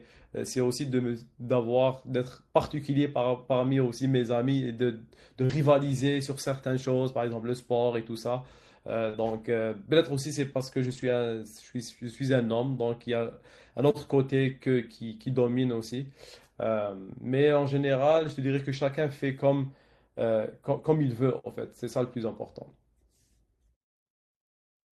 euh, c'est aussi de d'avoir, d'être particulier par- parmi aussi mes amis et de, de rivaliser sur certaines choses, par exemple le sport et tout ça. Euh, donc, euh, peut-être aussi c'est parce que je suis un, je suis, je suis un homme, donc il y a un autre côté que, qui, qui domine aussi. Euh, mais en général, je te dirais que chacun fait comme, euh, com- comme il veut, en fait. C'est ça le plus important.